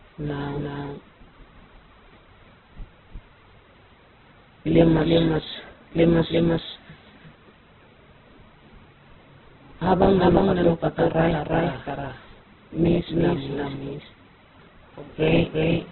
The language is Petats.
na lia mas-lia mas habang ne nouk a toukat a raeh tara mes na mes. Okay,